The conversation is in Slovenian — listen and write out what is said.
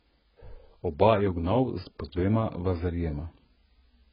Oba je ugnal s po dvema vazarijema.